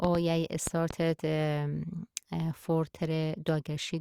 Og jeg startet for tre dager siden.